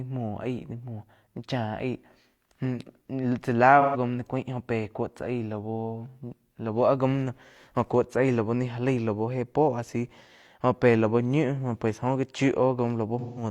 múo aig ni chá aig tsá láh jaum ni cuáin joh pé cúo tsá aí láu. Lau áh jaum noh jó cóu tsá aíh lau ni já lai láu éh púo ah si jó pé lai ñiu jó pues óh gi chiu óh gaum do lá buo